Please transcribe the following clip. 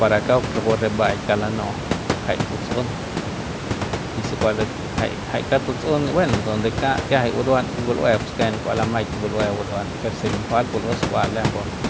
para kauk rapu se mbaꞌaik kauk lanuꞌjai tutsꞌun y si kua jai jai kauk tutsꞌun bueno donde kat kiajai buruan ngulꞌue pus ken kua lamaik ngulꞌue buruan persi linjiual kulꞌus kua lembu